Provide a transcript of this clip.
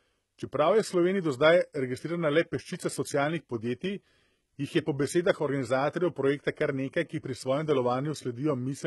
Čeprav je Sloveniji do zdaj registrirana le peščica socialnih podjetij, jih je po besedah organizatorjev projekta kar nekaj, ki pri svojem delovanju sledijo